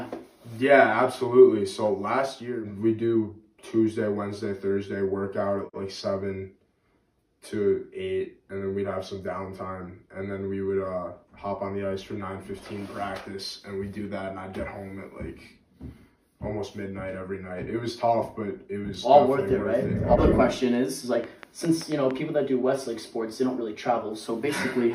Yeah, absolutely. So last year we do Tuesday, Wednesday, Thursday workout at like seven to eight, and then we'd have some downtime, and then we would uh, hop on the ice for nine fifteen practice, and we do that, and I'd get home at like almost midnight every night. It was tough, but it was all worth it, worth right? It. All the question is, is like, since you know people that do Westlake sports they don't really travel. So basically,